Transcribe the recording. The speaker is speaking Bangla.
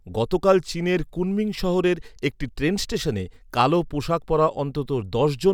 গতকাল চিনের কুনমিং শহরের একটি ট্রেন স্টেশনে, কালো পোশাক পরা অন্তত দশ জন